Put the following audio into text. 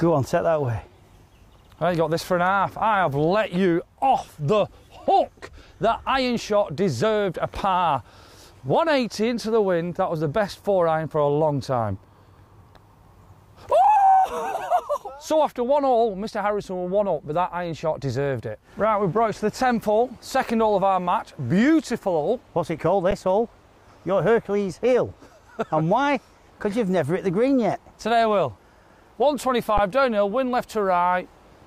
Go on, set that way. I you got this for an half. I have let you off the hook. That iron shot deserved a par. 180 into the wind, that was the best four iron for a long time. so after one all, Mr Harrison will one up, but that iron shot deserved it. Right, we've broached the 10th hole, second hole of our match. Beautiful hole. What's it called, this hole? Your Hercules heel. and why? Because you've never hit the green yet. Today I will. 125 downhill, wind left to right,